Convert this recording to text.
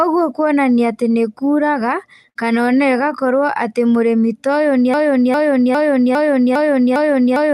koguo kuonania atĩ nĩkuraga, kana ona ĩgakorwo atĩ mũrĩmi ta ũyũ